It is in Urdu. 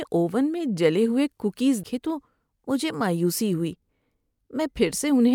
اوون میں جلے ہوئے کوکیز دیکھے تو مجھے مایوسی ہوئی۔ میں پھر سے انہیں